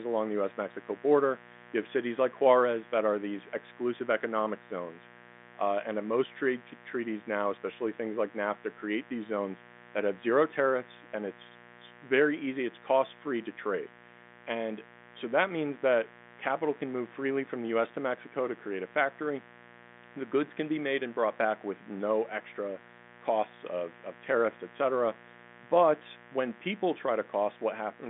along the us mexico border you have cities like juarez that are these exclusive economic zones uh, and most trade treaties now, especially things like NAFTA, create these zones that have zero tariffs and it's very easy. It's cost free to trade. And so that means that capital can move freely from the US to Mexico to create a factory. The goods can be made and brought back with no extra costs of, of tariffs, et cetera. But when people try to cost what happen,